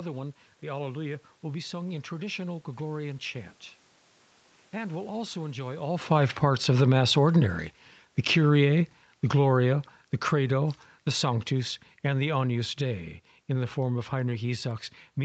other one, the Alleluia, will be sung in traditional Gregorian chant. And we'll also enjoy all five parts of the Mass Ordinary the Kyrie, the Gloria, the Credo, the Sanctus, and the Agnus Dei, in the form of Heinrich Isaac's